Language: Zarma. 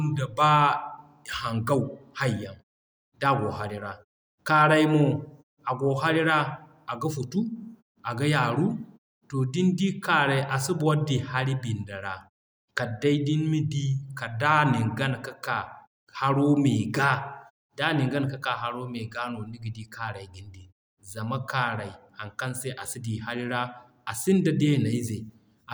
da baa haŋgaw hayyaŋ d'a goo hari ra. Kaaray mo, a goo hari ra: aga futu, aga yaaru, to din di kaaray a si boro di hari bindi ra, kal day din di kal d'a nin gana ka ka haro megaa. D'a nin gana ka haro megaa no niga di kaaray gine di. Zama kaaray haŋ kaŋ se a si di hari ra, a sinda deeney ze.